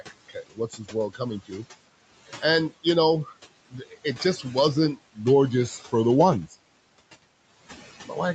Okay, what's this world coming to? And, you know, it just wasn't gorgeous for the ones. But like